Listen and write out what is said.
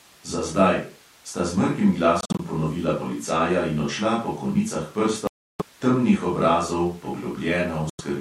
"Zazdaj, " sta z mrkim glasom ponovila policaja in odšla po konicah prstov, temnih obrazov, poglobljena v skrbi.